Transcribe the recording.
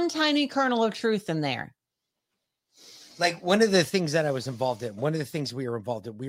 tiny kernel of truth in there. Like one of the things that I was involved in, one of the things we were involved in, we